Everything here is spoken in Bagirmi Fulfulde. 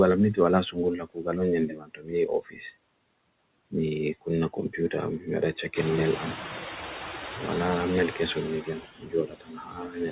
galam nitu wala sungulakoo galon nyen dim anto, mi office, mi kuna komputa, mi mere chakin mail am, tu wala mail keso mnidia, mi yorat anha, anelok ma